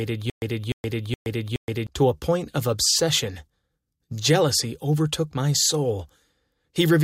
to a point of obsession. Jealousy overtook my soul. He